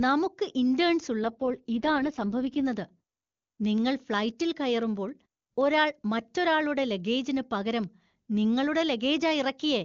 നമുക്ക് ഇന്‍റേണ്‍സ് ഉള്ളപ്പോൾ ഇതാണ് സംഭവിക്കുന്നത്. നിങ്ങൾ ഫ്ലൈറ്റില്‍ കയറുമ്പോൾ ഒരാള്‍ മറ്റൊരാളുടെ ലഗേജിന് പകരം നിങ്ങളുടെ ലഗേജാ ഇറക്കിയേ.